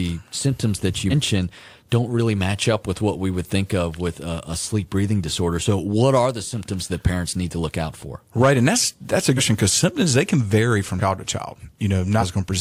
the symptoms that you mentioned don't really match up with what we would think of with a, a, sleep breathing disorder. So, what are the symptoms that parents need to look out for? Right, and that's that's a question because symptoms they can vary from child to child. You know, not is going to